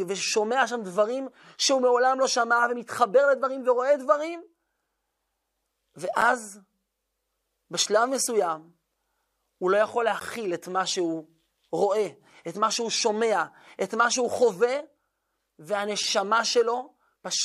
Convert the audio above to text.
ושומע שם דברים שהוא מעולם לא שמע ומתחבר לדברים ורואה דברים. ואז, בשלב מסוים, הוא לא יכול להכיל את מה שהוא רואה, את מה שהוא שומע, את מה שהוא חווה, והנשמה שלו